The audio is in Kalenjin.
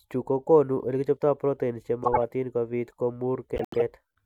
chu ko konu ole kichopto proteins che makatin kobiit ko muro keltet.